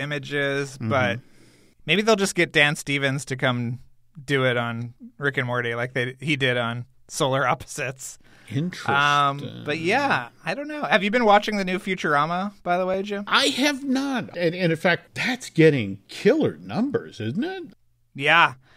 images, mm-hmm. but maybe they'll just get Dan Stevens to come do it on Rick and Morty like they he did on Solar Opposites. Interesting. Um, but yeah, I don't know. Have you been watching the new Futurama, by the way, Jim? I have not. And, and in fact, that's getting killer numbers, isn't it? Yeah.